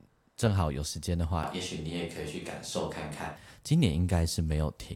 正好有时间的话，也许你也可以去感受看看。今年应该是没有停